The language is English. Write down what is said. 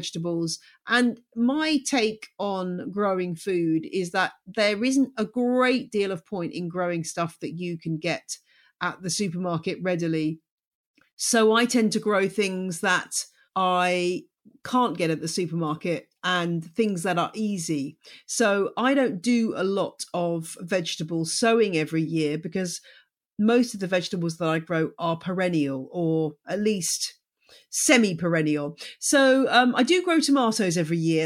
vegetables. And my take on growing food is that there isn't a great deal of point in growing stuff that you can get at the supermarket readily. So I tend to grow things that I can't get at the supermarket and things that are easy. So I don't do a lot of vegetable sowing every year because most of the vegetables that I grow are perennial or at least semi perennial. So um, I do grow tomatoes every year